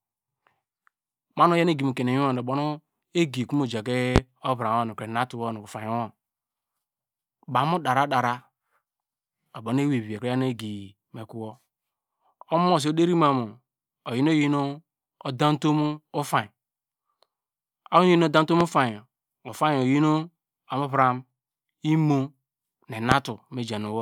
Ma nu oyan egi mu kiene iwiwu, oyor ubonu egi okrimo jeke ovram wor. Baw mu dara dara ubon nu iwevivi ekro yan egi me kowu, omosi, odare mamu, oyi nu oyi odamutum ofainy ofainyo oyi oviram, imonu enatu me jano